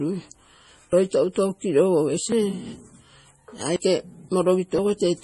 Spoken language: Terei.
loi toutou kirogo gesi nee. Aike morogito ogo tee